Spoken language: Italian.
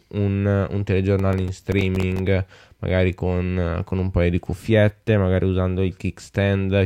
un, un telegiornale in streaming, magari con, eh, con, un paio di cuffiette, magari usando il kickstand